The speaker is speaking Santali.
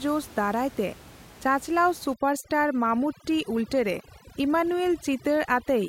ᱡᱳᱥ ᱫᱟᱨᱟᱭ ᱛᱮ ᱪᱟᱪᱞᱟᱣ ᱥᱩᱯᱟᱨᱥᱴᱟᱨ ᱢᱟᱢᱩᱴᱴᱤ ᱩᱞᱴᱟᱹᱨᱮ ᱤᱢᱟᱱᱩᱭᱮᱞ ᱪᱤᱛᱟᱹᱨ ᱟᱛᱮᱭ